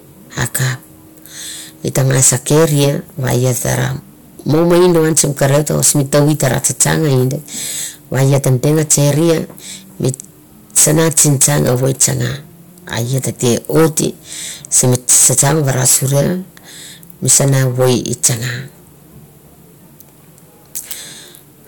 akape ta ngas keria va e i tara mo me ino sim kerot o simi ta- u e tara tsatsang inda va ia ta deng tseria, mi sana tsingtsang evoi tsanga a e ia tete oit simi tsatsang varasoria misana sinavai i tsanga.